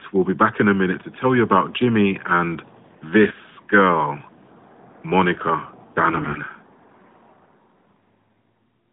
we'll be back in a minute to tell you about Jimi and this girl, Monica Dannemann.